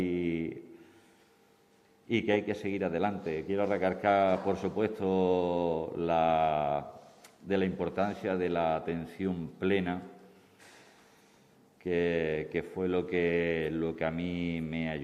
y, que hay que seguir adelante. Quiero recargar, por supuesto, la, de la importancia de la atención plena que, fue lo que, lo que a mí me